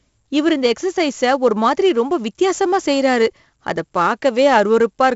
இவர் இந்த எக்சசைஸ்ச ஒரு மாதிரி ரொம்ப வித்தியாசமா செய்யறாரு, அத பாக்கவே அருவருப்பா